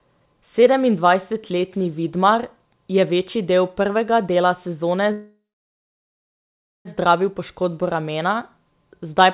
Sedemindvajsetletni Vidmar je večji del prvega dela sezone zdravil poškodbo ramena, zdaj